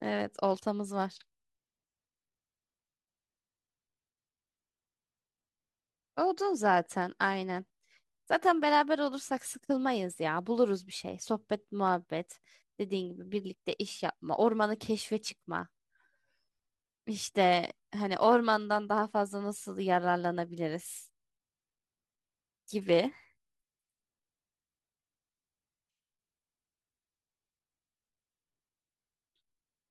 Evet oltamız var. Odun zaten aynen. Zaten beraber olursak sıkılmayız ya. Buluruz bir şey. Sohbet, muhabbet. Dediğin gibi birlikte iş yapma. Ormanı keşfe çıkma. İşte hani ormandan daha fazla nasıl yararlanabiliriz gibi.